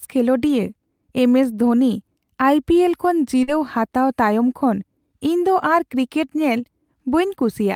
ᱠᱷᱮᱞᱳᱰᱤᱭᱟᱹ M S Dhoni IPL ᱠᱷᱚᱱ ᱡᱤᱨᱟᱹᱣ ᱦᱟᱛᱟᱣ ᱛᱟᱭᱚᱢ ᱠᱷᱚᱱ, ᱤᱧ ᱫᱚ ᱟᱨ ᱠᱨᱤᱠᱮᱴ ᱧᱮᱞ ᱵᱟᱹᱧ ᱠᱩᱥᱤᱭᱟᱜᱼᱟ